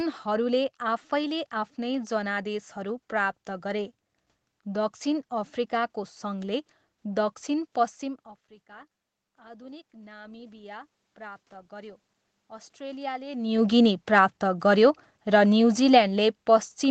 आफैले आफ्नै जनादेशहरू प्राप्त गरे, दक्षिण अफ्रिकाको सङ्घले दक्षिण पश्चिम अफ्रिका, आधुनिक नामिबिया प्राप्त गऱ्यो, अस्ट्रेलियाले न्युगिनी प्राप्त गऱ्यो, र न्युजिल्यान्डले पश्चिमी